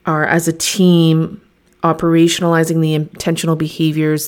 are as a team operationalizing the intentional behaviors